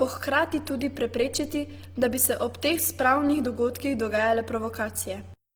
po hkrati tudi preprečiti, da bi se ob teh spravnih dogodkih dogajale provokacije.